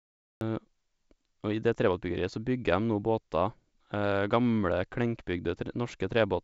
Og i det trebåtbyggeriet så bygger dem nå båter, gamle klinkbygde tre norske trebåter,